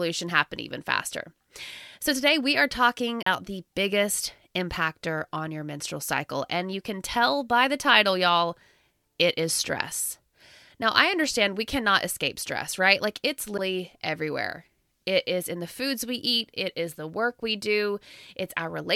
revolution happen even faster. So, today we are talking about the biggest impactor on your menstrual cycle, and you can tell by the title, y'all, it is stress. Now, I understand we cannot escape stress, right? Like it's literally everywhere. It is in the foods we eat, it is the work we do, it's our